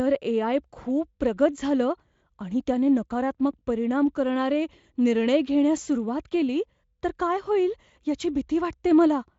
जर A. I. खूप प्रगत झालं आणि त्याने नकारात्मक परिणाम करणारे निर्णय घेण्यास सुरुवात केली तर काय होईल याची भीती वाटते मला.